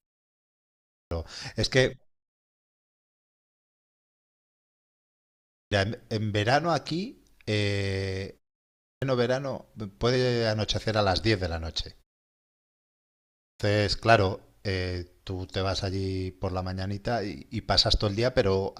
claro. Es que mira, en, en verano aquí, eh, pleno verano, puede anochecer a las 10 de la noche. Entonces, claro, eh, tú te vas allí por la mañanita y, y pasas todo el día, pero